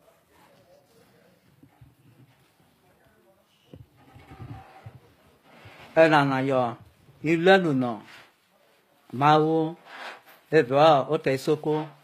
oyena na na ihue lu no ma wo evao oto isoko